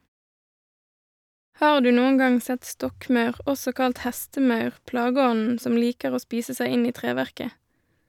Har du noen gang sett stokkmaur, også kalt hestemaur, plageånden som liker å spise seg inn i treverket?